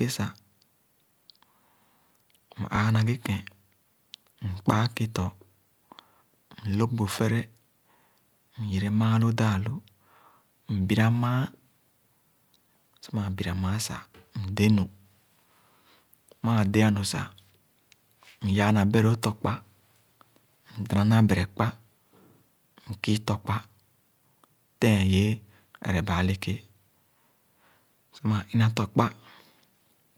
sah, m-aa na ghe kẽn, mkpaa kets, mlog bu fere, myere maaló daa-lu, mbira mããn. Sor maa bira mããn sah, mdé nu. Sor mãã dea-nu sah, myaa na beh-loo tɔkpa, mdana na berekpa, mkii tɔkpa tẽẽn-yẽẽ ereba-eleké Sor maa ina tɔkpa,